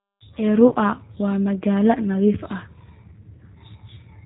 Arua waa magaalo nadiif ah.